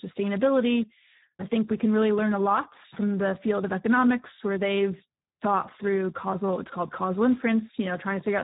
sustainability. I think we can really learn a lot from the field of economics where they've thought through causal, it's called causal inference, you know, trying to figure out